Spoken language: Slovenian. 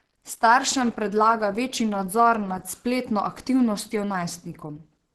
Staršem predlaga večji nadzor nad spletno aktivnostjo najstnikom.